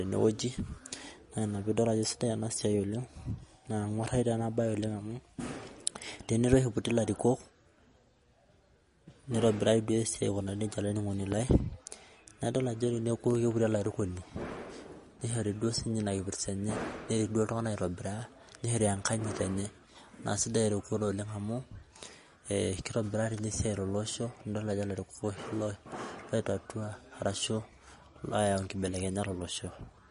tenewueji, na ina pidol ajo sidai enasiai oleng, na keng'uarrayu tenabae amu, tene toshi iputi larikok, nitobiraa duo esiai aikunaa nejia olainining'oni lai, na idol ajo teneku keputi olarikoni, nishori duo sinye ina kipirta enye, nerik duo iltung'anak aitobiraa, nishori enkanyit enye, kasidai erikore oleng amu, kitobiraa tinye esiai tolosho, nidol ajo ilarikok oshi loi tatua arashu loyau nkibelekenyat olosho.